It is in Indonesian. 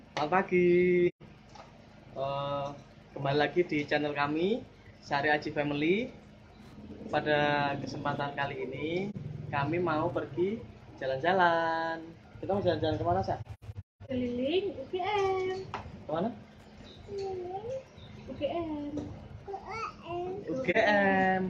Selamat pagi. Uh, kembali lagi di channel kami Sari Aji Family. Pada kesempatan kali ini kami mau pergi jalan-jalan. Kita mau jalan-jalan kemana sih? Keliling UPM. Kemana? Keliling UGM. UGM.